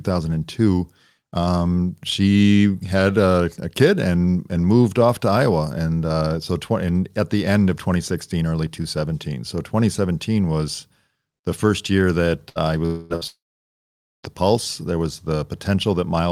2002 um, she had a, a, kid and and moved off to Iowa, and uh, so tw- and at the end of 2016, early 2017. So 2017 was the first year that I was of the Pulse. There was the potential that Miles